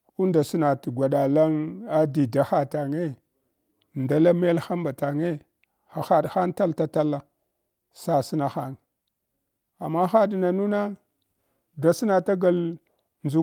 Unda sna t’ gwaɗalan adidaha tange, ndala melha mbatange, hahaɗ hang tal-tatala sasna hang amma haɗ nanu na da sna tagal ndʒuka